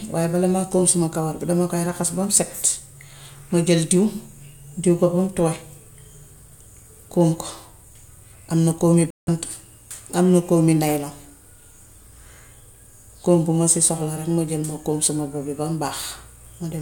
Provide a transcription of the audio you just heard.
waaye balaa ma kóom sa kawor bi dama koy raxas ba set, ma jël diw, diw ko bam tooy kóom ko. Am na koomyi bant, am na koomyi ndayla. Kóom bu ma soxla rekk ma jël ma kóom suma bob bi bam baax ma dem